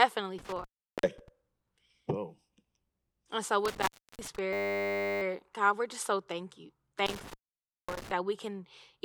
definitely Boom. And so with Spirit, God, we're just so thank you, that we can